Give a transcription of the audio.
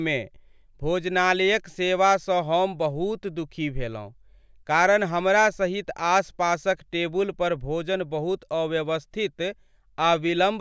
भोजनालयक सेवासँ हम बहुत दुखी भेलहुँ, कारण हमरा सहित आसपासक टेबुल पर भोजन बहुत अव्यवस्थित आ विलंबसँ